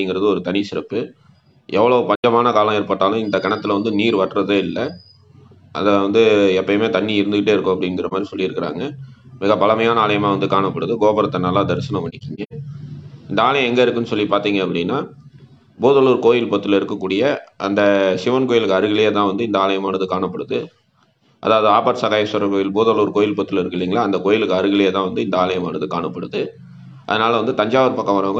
அப்படிங்கிறது ஒரு தனி சிறப்பு எவ்வளோ பஞ்சமான காலம் ஏற்பட்டாலும் இந்த கிணத்துல வந்து நீர் வற்றதே இல்லை அதை வந்து எப்பயுமே தண்ணி இருந்துக்கிட்டே இருக்கும் அப்படிங்கிற மாதிரி சொல்லியிருக்கிறாங்க மிக பழமையான ஆலயமாக வந்து காணப்படுது கோபுரத்தை நல்லா தரிசனம் பண்ணிக்கிங்க இந்த ஆலயம் எங்கே இருக்குதுன்னு சொல்லி பார்த்தீங்க அப்படின்னா போதலூர் கோயில் பத்தில் இருக்கக்கூடிய அந்த சிவன் கோயிலுக்கு அருகிலேயே தான் வந்து இந்த ஆலயமானது காணப்படுது அதாவது ஆபர் சகாயேஸ்வரர் கோயில் போதலூர் கோயில் பத்தில் இருக்கு இல்லைங்களா அந்த கோயிலுக்கு அருகிலேயே தான் வந்து இந்த ஆலயமானது காணப்படுது அதனால் வந்து தஞ்சாவூர் பக்கம் வரவங்க